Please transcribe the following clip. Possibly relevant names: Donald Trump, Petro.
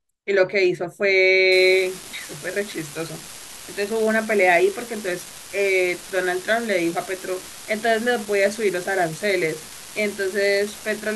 y lo que hizo fue, eso fue rechistoso. Entonces hubo una pelea ahí porque entonces eh, Donald Trump le dijo a Petro, entonces les voy a subir los aranceles. Entonces Petro